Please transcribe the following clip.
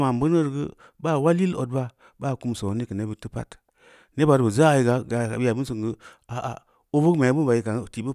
ma’n beuneu reu gu baa ulal yil odba baa kum soom keu nebbid feu pad neba reu bu za’ ya ab yai- obin singe, a’a, obu geu meigeu bu baiyi kaam geu, ti’ bu